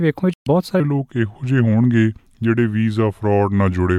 ਵੇਖੋ ਵਿੱਚ ਬਹੁਤ ਸਾਰੇ ਲੋਕ ਇਹੋ ਜਿਹੇ ਹੋਣਗੇ ਜਿਹੜੇ ਵੀਜ਼ਾ ਫਰਾਡ ਨਾਲ ਜੁੜੇ